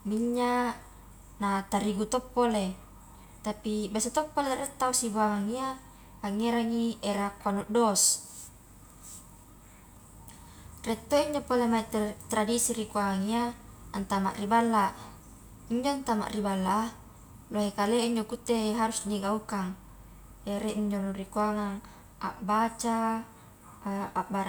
minyak, na tarigu to pole, tapi biasa to pole rie tau sibuangang iya, angerangi erang anu dos, rie to njo pole mae tra tradisi rikuanga iya antama ri balla, injo antama ri balla a lohe kalea injo kutte harus nigaukang, rie njo rikuangang a baca, a